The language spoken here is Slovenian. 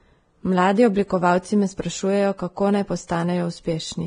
Mladi oblikovalci me sprašujejo, kako naj postanejo uspešni?